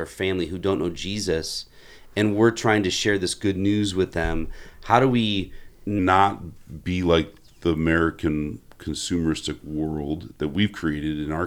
or family who don't know Jesus and we're trying to share this good news with them? How do we not be like the American consumeristic world that we've created in our